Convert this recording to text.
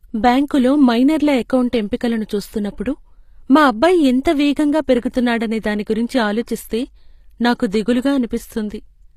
బ్యాంకులో మైనర్ల ఎకౌంటు ఎంపికలను చూస్తున్నప్పుడు మా అబ్బాయి ఎంత వేగంగా పెరుగుతున్నాడనే దాని గురించి ఆలోచిస్తే నాకు దిగులుగా అనిపిస్తుంది.